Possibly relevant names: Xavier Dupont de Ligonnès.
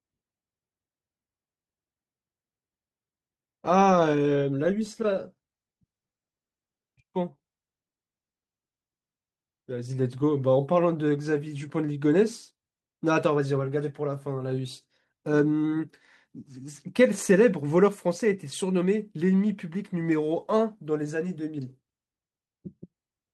Ah, euh, la Luis, là. Bon, vas-y, let's go. Bah, en parlant de Xavier Dupont de Ligonnès. Non, attends, vas-y, on va le garder pour la fin, la Luis. Euh, quel célèbre voleur français a été surnommé l'ennemi public numéro un dans les années 2000?